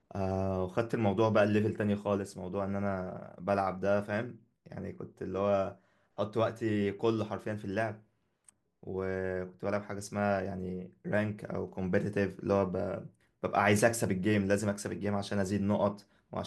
آه وخدت الموضوع بقى الليفل تاني خالص موضوع إن أنا بلعب ده فاهم يعني كنت اللي هو حط وقتي كله حرفيا في اللعب وكنت بلعب حاجة اسمها يعني رانك أو كومبيتيتيف اللي هو ب- ببقى عايز أكسب الجيم لازم أكسب الجيم عشان أزيد نقط